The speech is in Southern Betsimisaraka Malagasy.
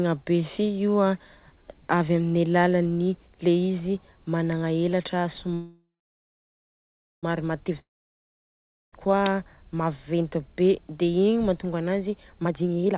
be si io a avy amin'ny alalan'ny le izy managna elatra somary matevitevina koa a maventy be dia igny matonga ananjy madigny ela,